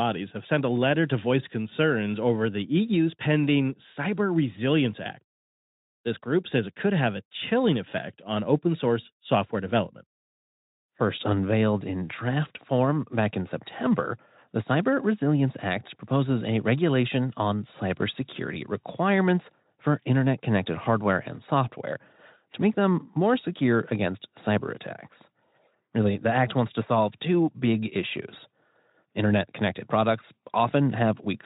bodies have sent a letter to voice concerns over the EU's pending Cyber Resilience Act this group says it could have a chilling effect on open source software development. First unveiled in draft form back in September, the Cyber Resilience Act proposes a regulation on cybersecurity requirements for internet connected hardware and software to make them more secure against cyber attacks. Really, the Act wants to solve two big issues. Internet connected products often have weak